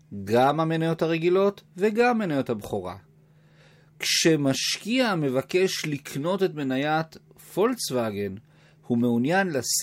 גם המניות הרגילות וגם מניות הבכורה. כשמשקיע מבקש לקנות את מניית פולצוואגן, הוא מעוניין לשים